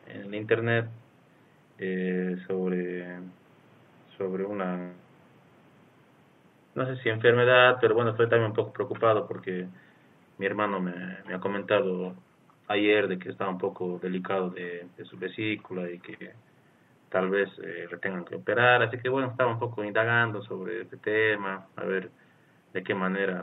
en internet, eh, sobre, sobre una, no sé si enfermedad, pero bueno, estoy también un poco preocupado porque mi hermano me, me ha comentado ayer de que estaba un poco delicado de, de su vesícula y que tal vez eh, le tengan que operar. Así que bueno, estaba un poco indagando sobre este tema, a ver. de qué manera,